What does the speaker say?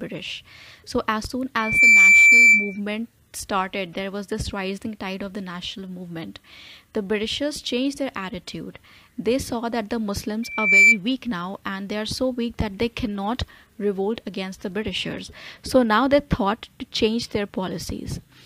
British. So, as soon as the national movement started, there was this rising tide of the national movement. The Britishers changed their attitude. They saw that the Muslims are very weak now and they are so weak that they cannot revolt against the Britishers. So now they thought to change their policies.